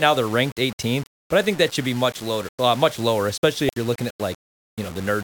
now they're ranked 18th, but I think that should be much lower, uh, much lower, especially if you're looking at like you know the nerd